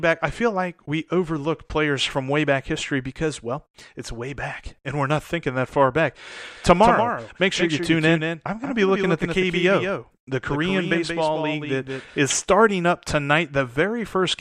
back, I feel like we overlook players from way back history because, well, it's way back and we're not thinking that far back. Tomorrow, make sure you tune in. I'm going to be looking at the KBO, the Korean Baseball League that is starting up tonight, the very first